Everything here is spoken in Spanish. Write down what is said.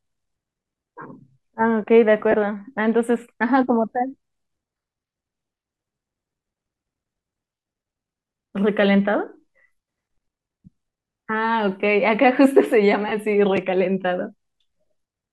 Ah, ok, de acuerdo. Ah, entonces, ajá, como tal. ¿Recalentado? Ah, ok. Acá justo se llama así, recalentado.